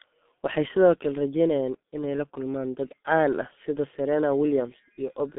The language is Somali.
Waxay sidoo kale rajeynayaan inay la kulmaan dad caan ah sida Serena Williams iyo Oprah,